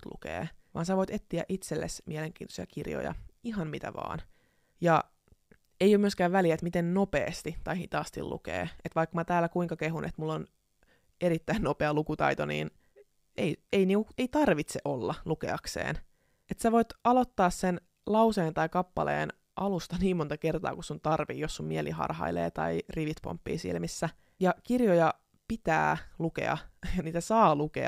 lukee, vaan sä voit etsiä itsellesi mielenkiintoisia kirjoja ihan mitä vaan. Ja ei ole myöskään väliä, että miten nopeasti tai hitaasti lukee. Että vaikka mä täällä kuinka kehun, että mulla on erittäin nopea lukutaito, niin – ei, ei, niinku, ei tarvitse olla lukeakseen. Että sä voit aloittaa sen lauseen tai kappaleen alusta niin monta kertaa, kun sun tarvii, jos sun mieli harhailee tai rivit pomppii silmissä. Ja kirjoja pitää lukea, ja niitä saa lukea